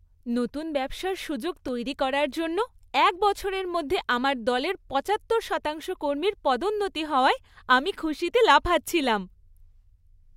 নতুন ব্যবসার সুযোগ তৈরি করার জন্য এক বছরের মধ্যে আমার দলের পঁচাত্তর শতাংশ কর্মীর পদোন্নতি হওয়ায় আমি খুশিতে লাফাচ্ছিলাম।